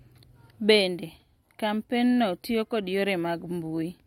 Bende, kampenno tiyo kod yore mag mbui .